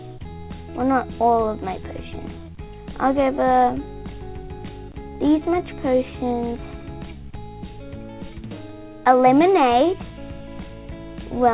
Well, not all of my potions. I'll give her these much potions a lemonade, well,